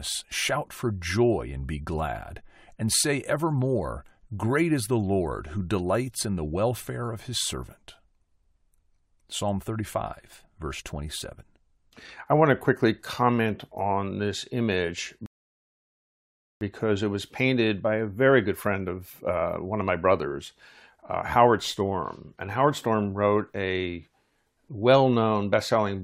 shout for joy and be glad, and say evermore, Great is the Lord who delights in the welfare of his servant. Psalm 35, verse 27. I want to quickly comment on this image because it was painted by a very good friend of uh, one of my brothers, uh, Howard Storm. And Howard Storm wrote a well known best selling